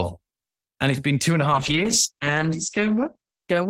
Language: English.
of. And it's been two and a half years and it's going well, going